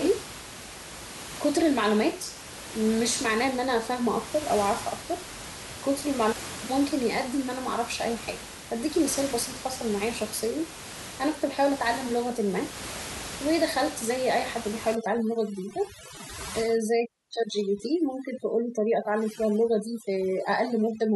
لي كتر المعلومات مش معناه إن أنا فاهمة أكتر أو عارفة أكتر كتر المعلومات ممكن يقدم ان انا ما اعرفش اي حاجه هديكي مثال بسيط حصل معايا شخصيا انا كنت بحاول اتعلم لغه ما ودخلت زي اي حد بيحاول يتعلم لغه جديده آه، زي شات جي بي تي ممكن تقولي طريقه اتعلم فيها اللغه دي في اقل مده